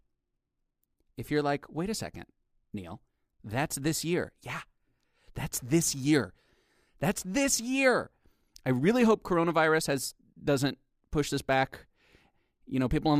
If you're like, wait a second, Neil, that's this year. Yeah, that's this year. That's this year. I really hope coronavirus has doesn't push this back. You know, people